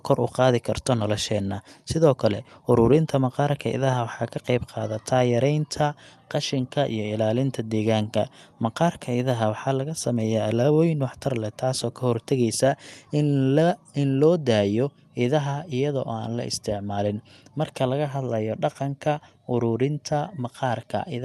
kor u qaadi karta nolosheena. Sidoo kale, ururinta maqaarka idaha waxay ka qayb qaadataa yareynta qashinka iyo ilaalinta deegaanka. Maqaarka idaha waxaa laga sameeyaa alaabooyin waxtar leh, taasoo ka hortagaysa in la, in loo daayo idaha iyada oo aan la isticmaalin. Marka laga hadlayo dhaqanka, ururinta maqaarka